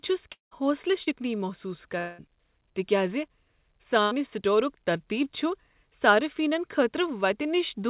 چھس حوصلہ شکنی محسوس کران تکیاز سانہ سٹورک ترتیب چھ صارفینن خٲطرٕ وتہ نش